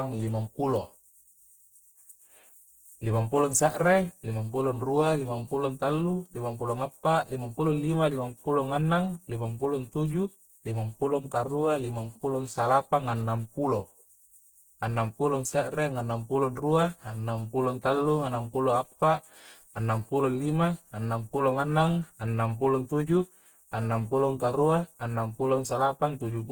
limang pulo limang pulo se're limang pulong ruang limang pulo tallu limang pulong ngappa limang pulong lima limang pulong ngannang limang pulong ntuju limang pulong karua limang pulong salapang ngannang pulo annang pulong se're ngannang pulo ruang annang pulo tallu annang pulong appa annang pulo lima annang pulo ngannang annang pulo tuju annang pulo karua annang pulo salapang tujung